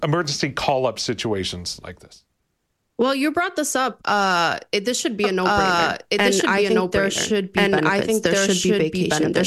emergency call up situations like this? Well, you brought this up. Uh, it, this should be a no brainer. And I think there should be benefits. There should be vacation. There